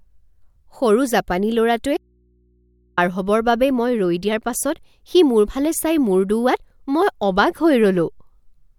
সৰু জাপানী ল'ৰাটোৱে পাৰ হ'বৰ বাবে মই ৰৈ দিয়াৰ পাছত সি মোৰ ফালে চাই মূৰ দোওঁৱাত মই অবাক হৈ ৰ'লোঁ